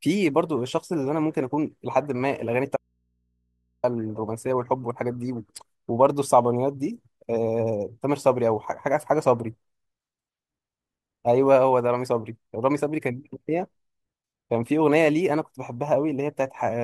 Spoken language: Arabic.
في برضو الشخص اللي انا ممكن اكون لحد ما الاغاني بتاعته الرومانسيه والحب والحاجات دي و- وبرضو الصعبانيات دي آه تامر صبري او حاجه حاجه حاجة صبري ايوه هو ده رامي صبري رامي صبري كان ليه أغنية- كان في اغنيه ليه انا كنت بحبها قوي اللي هي بتاعت ح-